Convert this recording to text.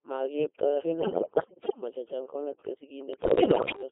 Makiipto Renal Oncocytoma chechang' kong'etke sigindet akoi lakwet.